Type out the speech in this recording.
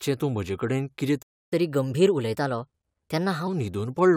तूं म्हजे कडेन कितें तरी गंभीर उलयतालो तेन्ना हांव न्हिदून पडलों.